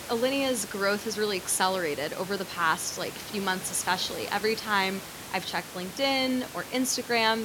Alinea's growth has really accelerated over the past like few months, especially. Every time I've checked LinkedIn or Instagram,